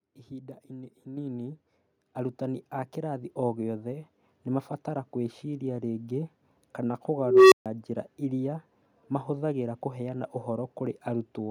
Ihinda-inĩ inini, arutani a kĩrathi o gĩothe nĩ maabatara gwĩciria rĩngĩ kana kũgarũrĩra njĩra iria maahũthagĩra kũheana ũhoro kũrĩ arutwo